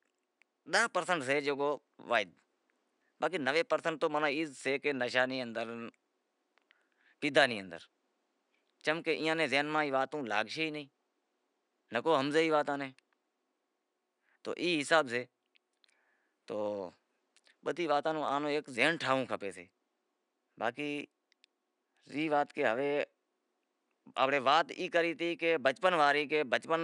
داہ پرسینٹ سے باقی نوے پرسنٹ تو ای سے کہ نشا نیں اندر چمکہ ایئاں نیں ذہن اندر ای واتوں لاگشیں نیں، نکو ہمزیں ای واتاں نیں تو ای حساب سے تو بدہی واتاں نوں ایک ذہن ٹھائنڑو کھبپسے باقی ای وات کہ ہوے آنپڑے وات ای کری تی کہ بچپن واڑی کہ بچپن